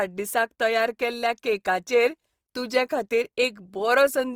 वाडदिसाक तयार केल्ल्या केकाचेर तुजेखातीर एक बरो संदेश